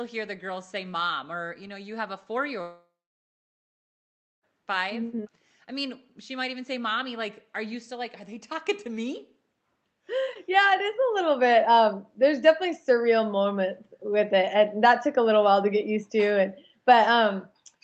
hear the girls say mom or you know you have a four year five? Mm-hmm I mean, she might even say, "Mommy, like, are you still like, are they talking to me?" Yeah, it is a little bit. Um, there's definitely surreal moments with it, and that took a little while to get used to. And but um,